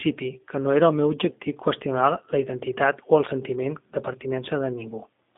principi que no era el meu objectiu qüestionar la identitat o el sentiment de pertinença de ningú.